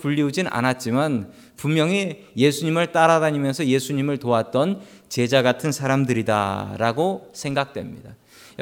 불리우진 않았지만 분명히 예수님을 따라다니면서 예수님을 도왔던 제자 같은 사람들이다라고 생각됩니다.